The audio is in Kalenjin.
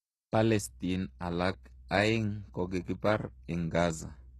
Palestine alak aegn kokokipar en Gaza